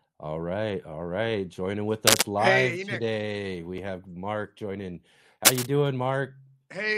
All right, all right. Joining with us live hey, today, we have Mark joining. How you doing, Mark? Hey,